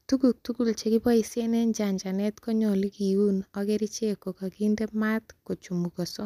Tuguk tugul chekiboishen en chanchanet konyolu kiun ak kerichek ko kakinde maat kochumugoso.